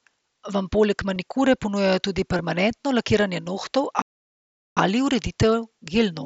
vam poleg manikure ponujajo tudi permanentno lakiranje nohtov ali ureditev gel